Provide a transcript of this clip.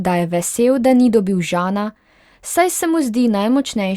da je vesel, da ni dobil Žana, saj se mu zdi najmočnejši